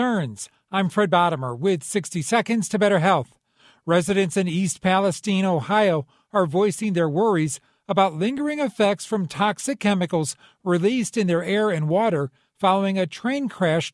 Concerns. I'm Fred Bottomer with 60 Seconds to Better Health. Residents in East Palestine, Ohio, are voicing their worries about lingering effects from toxic chemicals released in their air and water following a train crash